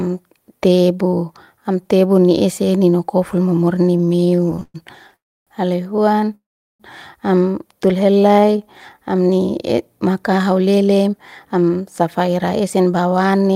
tebu. Am tebu ese nekofi mumurni meun, hala ihuan, am tulehelay amni makahaulelem, am safa ira esen bawanim